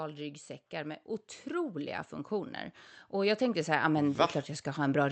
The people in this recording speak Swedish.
specialryggsäckar med otroliga funktioner. Och jag tänkte så här, ja men det är klart jag ska ha en bra ryggsäck,